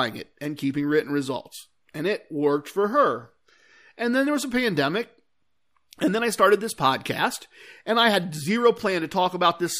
it and keeping written results, and it worked for her. And then there was a pandemic, and then I started this podcast, and I had zero plan to talk about this